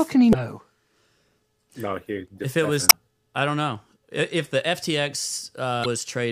if, can he know? No, he If it was I don't know. If the FTX uh, was